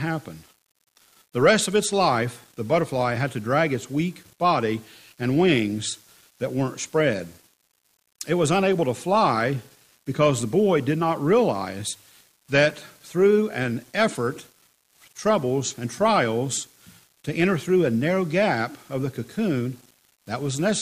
happen. The rest of its life, the butterfly had to drag its weak body and wings that weren't spread. It was unable to fly because the boy did not realize that through an effort, troubles, and trials to enter through a narrow gap of the cocoon that was